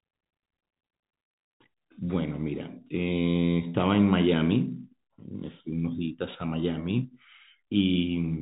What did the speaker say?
Bueno, mira, eh, estaba en Miami, me fui unos días a Miami y,